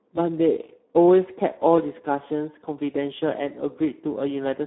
but they always kept all discussions confidential and agreed to a united